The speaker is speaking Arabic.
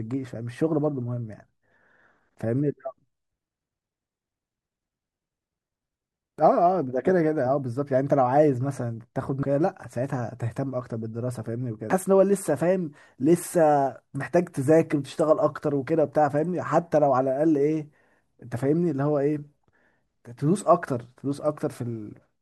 بتجيش فاهم الشغل برضه مهم يعني فاهمني اه اه ده كده كده اه بالظبط يعني انت لو عايز مثلا تاخد وكده لا ساعتها تهتم اكتر بالدراسه فاهمني وكده حاسس ان هو لسه فاهم لسه محتاج تذاكر وتشتغل اكتر وكده بتاع فاهمني حتى لو على الاقل ايه انت فاهمني اللي هو ايه تدوس اكتر تدوس اكتر في ال...